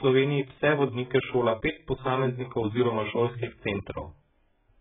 Sloveniji pse vodnike šola pet posameznikov oziroma šolskih centrov.